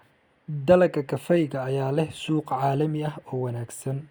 Dalagga kafeega ayaa leh suuq caalami ah oo wanaagsan.